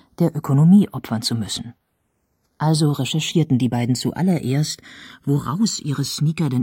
der Ökonomie opfern zu müssen. Also recherchierten die beiden zuallererst, woraus ihre Sneaker denn